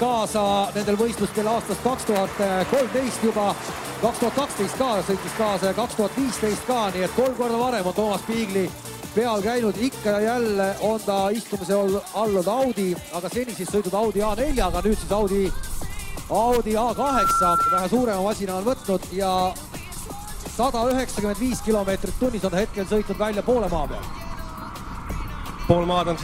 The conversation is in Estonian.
kaasa nendel võistlustel aastast kaks tuhat kolmteist juba, kaks tuhat kaksteist ka sõitis kaasa ja kaks tuhat viisteist ka, nii et kolm korda varem on Toomas Piigli peal käinud, ikka ja jälle on ta istumise all olnud Audi, aga seni siis sõitnud Audi A4-ga, nüüd siis Audi, Audi A8 vähe suurema masina on võtnud ja sada üheksakümmend viis kilomeetrit tunnis on ta hetkel sõitnud välja poole maa peal pool maad on